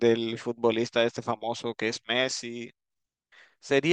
del futbolista este famoso que es Messi. Sería